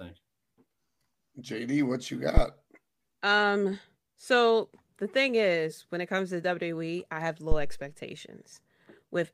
think? JD, what you got? Um, so the thing is, when it comes to WWE, I have low expectations. With